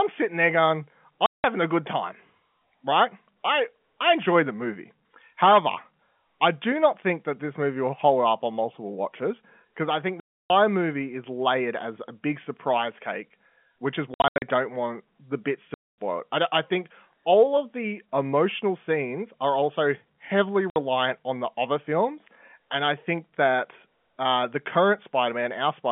I'm sitting there going, I'm having a good time, right? I, I enjoy the movie. However, I do not think that this movie will hold up on multiple watches because I think entire movie is layered as a big surprise cake, which is why they don't want the bits to spoiled. I, I think all of the emotional scenes are also heavily reliant on the other films. And I think that uh, the current Spider Man, our Spider